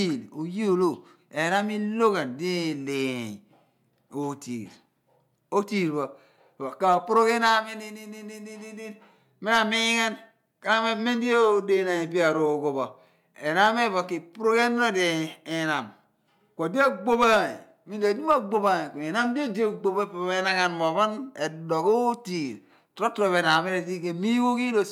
oye o/lo, enaam i loghan di eeleeny ootiir pho kaporoagh enaam mo i di di di di ooooh. Na ra miin ghan inaam mo meem di o dereghinaan e/pe a/roogho pho enaam mo ephen pho ke peeroogh i noon odor i naam, kuo di agboophaany. Ku roghoophaany, kuinaam di edi ohbopho opoh pho re na ghan mo o phon ootiir, tro tro bo enaam loor ke miigh ophiil